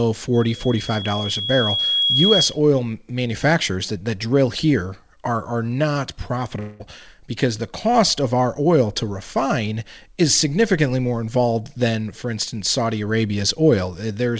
40 45 dollars a barrel us oil manufacturers that, that drill here are are not profitable because the cost of our oil to refine is significantly more involved than, for instance, Saudi Arabia's oil. Uh, theirs